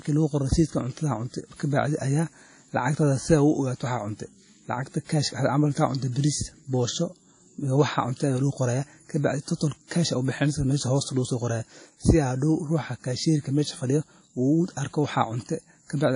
logu so qorayaa si hadow ruxa kashyaga oo mesha fadiyo u u arko waxad cunte , lacagtana